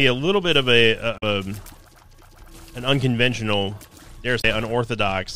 be a little bit of a of a an unconventional, dare say, unorthodox